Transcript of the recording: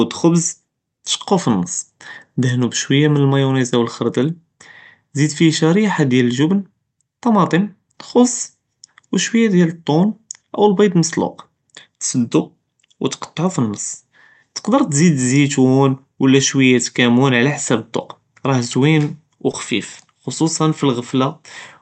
ח׳בז שקּו פנס، דהנו בשוִיָה מַיוֹנֶז אוּ ח׳רְדַל، זיד פיה שרִיחָה דיאל לג׳בּן, טמאטֶם ח׳ס שוִיָה דיאל טוּן، אוּ לבּיד למסלוּק، צְדו וְקַטְעו פנס، תְקְדֶר תְזִיד זיתוּן ולָא שוִי نكون עלא חסאבּ דוק، ראה זווין וְכְפִיף חְ׳צוּסַן פלאע׳פְלה،